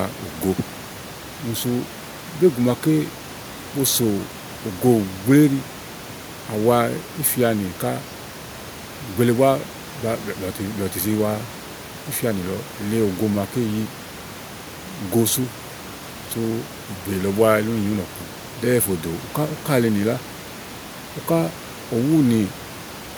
ògo úni sú bé gù màaké bo sò ògoùgbléɖi àwa ífeanì ká, ìgbèle búá bìà bù tè zi mi wa ífeanì lɔɔ élí ògo màaké yigo sú ígbè lɔ búá elí úni nyì ówò nɔ̀ku ɖɛ́ɛ́ fò dò úka úkàlinì lá. ɔká ɔ̀wúnì